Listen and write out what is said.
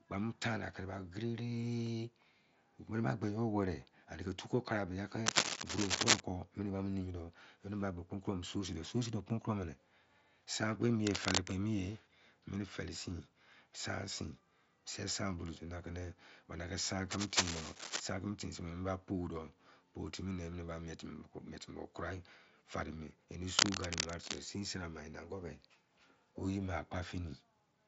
Tarẹ gerere, anẹ tuku were anẹ ne tuku ka wẹrẹ san kpomi, ferẹ kpomi ye mene feresin san sin, mẹse san keme tindọ san keme tin dọ san kẹmẹ tin timi emene mẹ bra pọ dọ ane emẹnẹ ba mien timi kurai mẹsẹ san mẹ angu mẹ oyi ma akpa fini